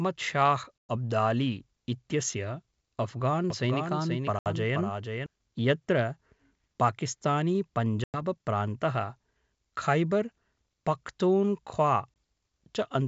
अह्मद् शाह् अब्दाली इत्यस्य अफ़्गान्सैनिकान् पराजयन्, यत्र पाकिस्तानीपञ्जाबप्रान्तः, खैबर् पख्तूङ्ख्वा च